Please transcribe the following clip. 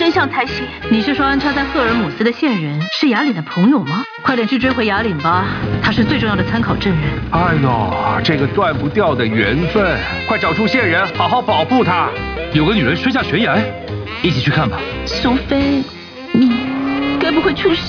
真相才行。你是说安插在赫尔姆斯的线人是雅凛的朋友吗？快点去追回雅凛吧，他是最重要的参考证人。哎呦，这个断不掉的缘分！快找出线人，好好保护他。有个女人摔下悬崖，一起去看吧。苏菲，你该不会出事